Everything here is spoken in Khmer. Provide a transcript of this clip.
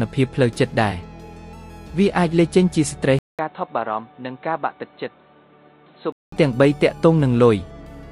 នភាពផ្លូវចិត្តដែរវាអាចលេចចេញជា stress ការថប់បារម្ភនិងការបាក់ទឹកចិត្តសុបិនទាំង3តាក់ទងនឹងលុយ